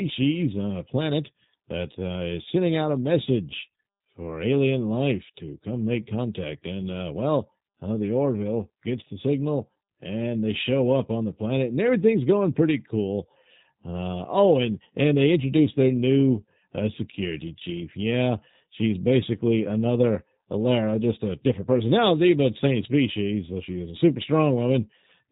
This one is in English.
species on a planet that uh, is sending out a message for alien life to come make contact. And, uh, well, uh, the Orville gets the signal and they show up on the planet and everything's going pretty cool. Uh, oh, and, and they introduce their new a security chief. Yeah, she's basically another Alara, just a different personality, but same species. So she's a super strong woman.